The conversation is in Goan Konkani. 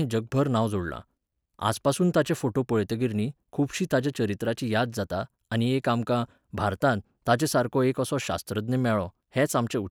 जगभर नांव जोडलां. आजपसून ताचे फोटू पळयतकीर न्ही, खुबशी ताच्या चरित्राची याद जाता आनी एक आमकां, भारतांत, ताचेसारको एक असो शास्त्रज्ञ मेळ्ळो हेंच आमचें